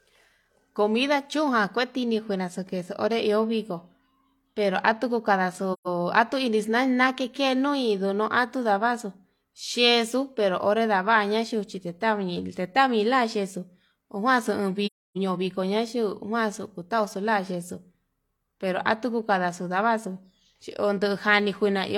Comida chujan kueteni njuena xhikexo onré iho viko, venró atuu nikadaxo atux inixna natuu nike nui atatun davaxuuu kexuu pero onre ndava'a yaña xhuchi tauni tavii la'a yexó njuanxu viko ñoo viko ñoo ñaxuu kuanxu tauxu la'a yexu, pero atuu kavaxu la'a ndavaxu chi ondu janii xhikuna iho